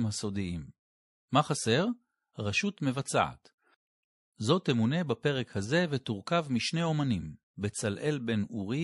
הסודיים. מה חסר? רשות מבצעת. זו תמונה בפרק הזה ותורכב משני אומנים. בצלאל בן אורי